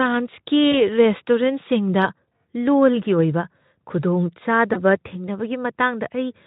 ꯐ꯭ꯔꯥꯟꯁꯀꯤ ꯔꯦꯁꯇꯣꯔꯦꯟꯠꯁꯤꯡꯗ ꯂꯣꯜꯒꯤ ꯑꯣꯏꯕ ꯈꯨꯗꯣꯡꯆꯗꯕ ꯊꯦꯡꯅꯕꯒꯤ ꯃꯇꯥꯡꯗ ꯑꯩ